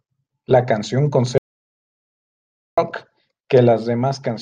La canción conserva "rock" que las demás